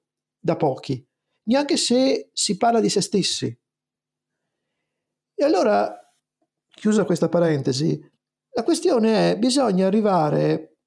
da pochi, neanche se si parla di se stessi. E allora, chiusa questa parentesi, la questione è, bisogna arrivare